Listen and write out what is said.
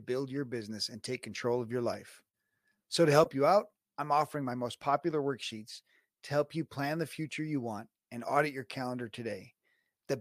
build your business and take control of your life. So, to help you out, I'm offering my most popular worksheets to help you plan the future you want and audit your calendar today. The